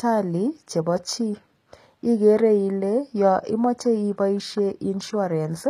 sipitali chepo chii igere ile yo imoche ipoishe insurance